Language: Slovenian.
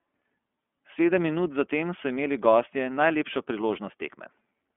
Sedem minut zatem so imeli gostje najlepšo priložnost tekme.